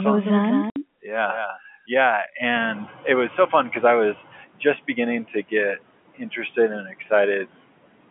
lausanne lausanne yeah yeah and it was so fun because i was just beginning to get interested and excited